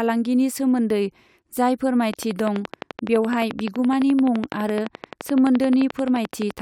फालांगिनि सोमोन्दै जाय फोरमायथि दं, बेवहाय बिगुमानि मुं आरो सोमोन्दोनि फोरमायथि